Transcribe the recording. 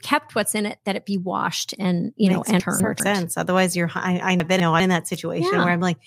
kept what's in it that it be washed and you Makes know and returned sense otherwise you're I, I, know i've been in that situation yeah. where i'm like